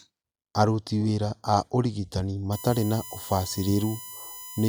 aruti wĩra a ũrigitani matarĩ na ũbacĩrĩru nĩo